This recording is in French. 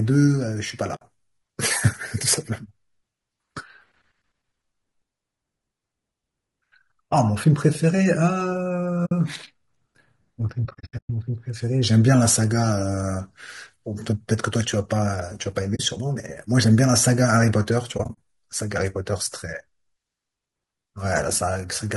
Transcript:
deux, euh, je suis pas là. Tout simplement. Ah, mon film préféré, euh, mon film préféré, mon film préféré. J'aime bien la saga. euh, bon, toi, peut-être que toi tu vas pas, tu vas pas aimer sûrement, mais moi j'aime bien la saga Harry Potter, tu vois. La saga Harry Potter, c'est très, ouais, la saga, saga